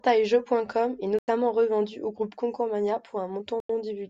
portail Jeux.com est notamment revendu au groupe ConcoursMania pour un montant non divulgué.